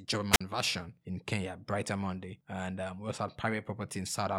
Jobberman version in Kenya, Brighter Monday. And um, we also had private property in South